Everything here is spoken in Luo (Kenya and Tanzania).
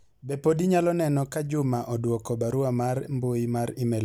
be pod inyalo neno ka Juma odwoko barua mar mbui mar email